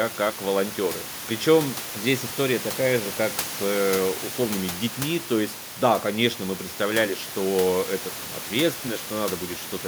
как волонтеры. Причем здесь история такая же, как с э, условными детьми, то есть, да, конечно, мы представляли, что это там ответственность, что надо будет что-то